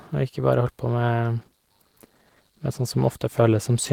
Og ikke bare holde på med med sånn som ofte føles som